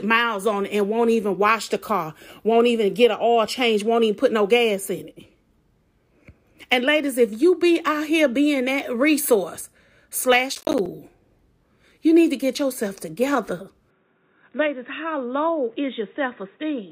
miles on it and won't even wash the car, won't even get an oil change, won't even put no gas in it. And ladies, if you be out here being that resource slash fool, you need to get yourself together. Ladies, how low is your self-esteem?